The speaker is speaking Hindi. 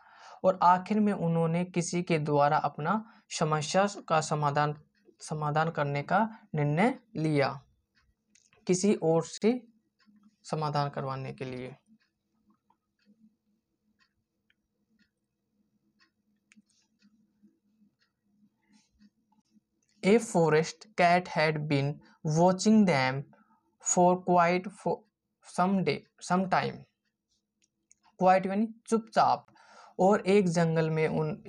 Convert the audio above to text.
और आखिर में उन्होंने किसी के द्वारा अपना समस्या का समाधान समाधान करने का निर्णय लिया किसी और से समाधान करवाने के लिए a forest cat had been watching them for quite for some day some time quite यानी चुपचाप और एक जंगल में उन